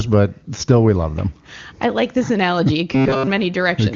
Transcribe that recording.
but still we love them. I like this analogy. It could go in many directions.